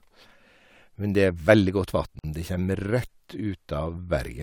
Men det er veldig godt vatn, det kjem rett ut av berget.